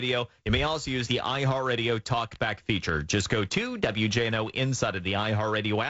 Radio. You may also use the iHeartRadio Talkback feature. Just go to WJNO inside of the iHeartRadio